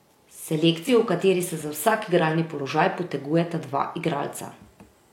Selekcijo, v kateri se za vsak igralni položaj potegujeta dva igralca.